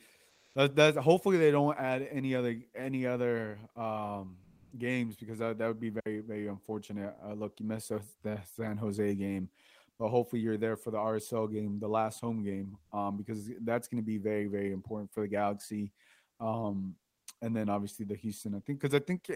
that that's hopefully they don't add any other any other um games because that, that would be very very unfortunate. Uh, look, you missed the San Jose game, but hopefully you're there for the RSL game, the last home game, um, because that's going to be very very important for the Galaxy, um, and then obviously the Houston. I think because I think